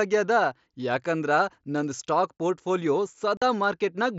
ಯಾಕಂದ್ರ ನಂದ್ stock portfolio ಸದಾ ಮಾರ್ಕೆಟ್ನಾಗ್